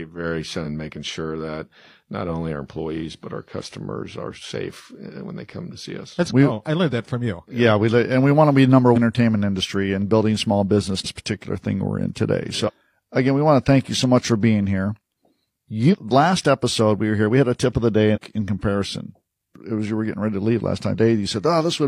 very and making sure that not only our employees but our customers are safe uh, when they come to see us. That's We, oh, I learned that from you. Yeah, yeah we and we want to be number entertainment industry and building small business, particular thing we're in today. Yeah. So, again, we want to thank you so much for being here. You last episode we were here. We had a tip of the day, weak in comparison. It was you were getting ready to leave last time. day. you said, "Oh, this would